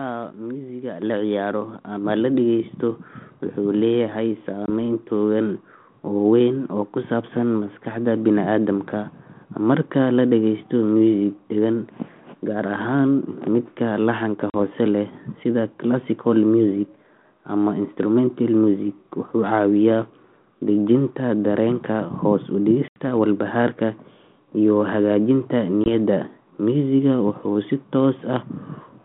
Haa, muusigga la ciyaaro ama la dhegeysto wuxuu leeyahay saameyn togan oo weyn oo ku saabsan maskaxda bini’aadamka. Marka la dhageysto muusig deggan, gaar ahaan midka laxanka hoose leh sida classical music ama instrumental music, wuxuu caawiyaa dejinta dareenka, hoos u dhigista walbahaarka, iyo hagaajinta niyadda. Muusiggu wuxuu si toos ah